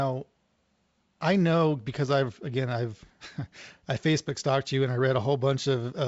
now i know because i've again i've i facebook stalked you and i read a whole bunch of,